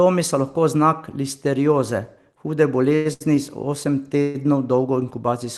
so lahko znak listerioze, hude bolezni z osem tednov dolgo inkubacijsko